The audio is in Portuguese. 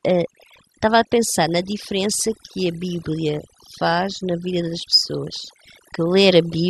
eh, Estava a pensar na diferença que a Bíblia faz na vida das pessoas. Que ler a